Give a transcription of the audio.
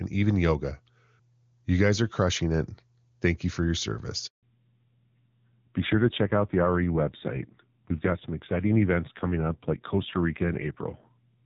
and even yoga. You guys are crushing it. Thank you for your service. Be sure to check out the RE website. We've got some exciting events coming up, like Costa Rica in April.